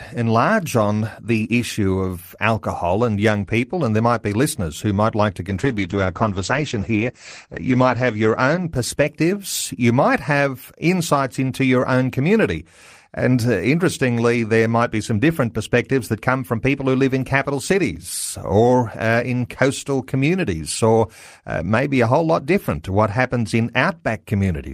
enlarge on the issue of alcohol and young people, and there might be listeners who might like to contribute to our conversation here. Uh, you might have your own perspectives, you might have insights into your own community. And uh, interestingly, there might be some different perspectives that come from people who live in capital cities or uh, in coastal communities, or uh, maybe a whole lot different to what happens in outback communities,